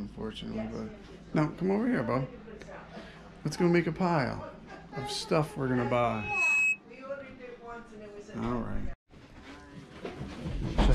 unfortunately. But now, come over here, Bob. Let's go make a pile of stuff we're gonna buy. All right.